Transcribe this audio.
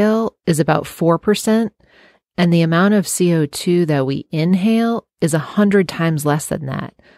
is about 4%, and the amount of CO2 that we inhale is 100 times less than that,